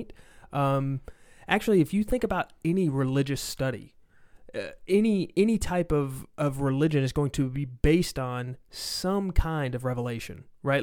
Um, actually, if you think about any religious study, uh, any any type of of religion is going to be based on some kind of revelation, right?